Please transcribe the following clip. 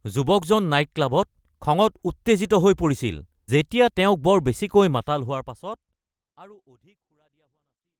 যুৱকজন নাইট ক্লাবত খঙত উত্তেজিত হৈ পৰিছিল যেতিয়া তেওঁক বৰ বেছিকৈ মাতাল হোৱাৰ পাছত আৰু অধিক সুৰা দিয়া হোৱা নাছিল।